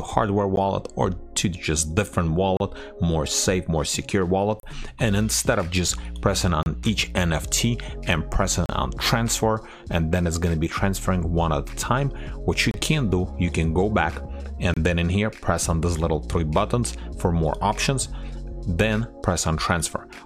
hardware wallet or to just different wallet, more safe, more secure wallet and instead of just pressing on each NFT and pressing on transfer and then it's going to be transferring one at a time, what you can do, you can go back and then in here press on these little three buttons for more options then press on transfer